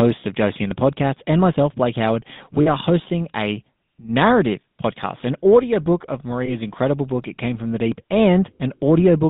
host of Josie and the Podcasts, and myself, Blake Howard. We are hosting a narrative podcasts, an audiobook of Maria's incredible book, It Came From the Deep, and an audiobook